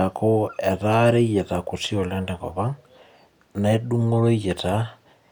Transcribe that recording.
aku etaa ireyieta kuti te ngop ang' ,nedungo ireyita